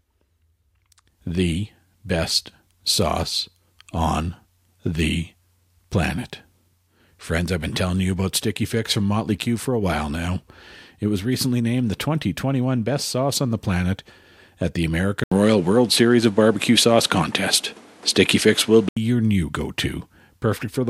the best sauce on the planet. Friends, I've been telling you about Sticky Fixx from Motley Que for a while now. It was recently named the 2021 Best Sauce on the Planet at the American Royal World Series of Barbecue Sauce Contest. Sticky Fixx will be your new go to. Perfect for the